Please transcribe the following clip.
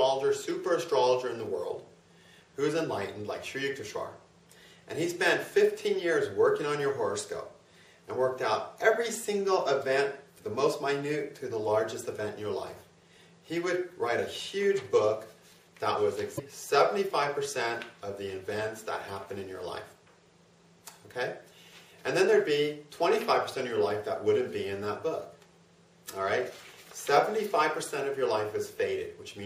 astrologer, super astrologer in the world, who's enlightened, like Sri Yukteswar, and he spent 15 years working on your horoscope and worked out every single event, the most minute to the largest event in your life, he would write a huge book that was 75% of the events that happen in your life. Okay? And then there'd be 25% of your life that wouldn't be in that book. All right? 75% of your life is faded, which means